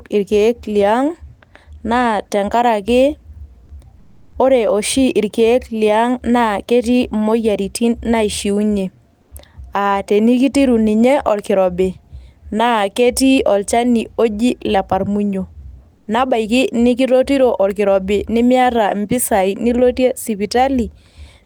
inkiek liang' naa tenkaraki ore oshi irkiek liang' naa ketii imoyiaritin naishiunyie, aa tenikitiru ninye orkirobi naa ketii olchani oji leparmunyio nebaki nikitotiro orkirobi nemiata impisai nilotie sipitali